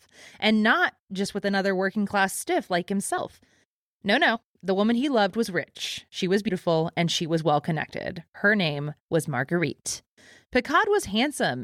and not just with another working class stiff like himself. No, no, the woman he loved was rich, she was beautiful, and she was well connected. Her name was Marguerite. Picard was handsome